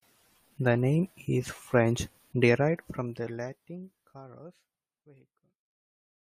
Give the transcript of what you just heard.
The name is French, derived from the Latin "carrus", vehicle.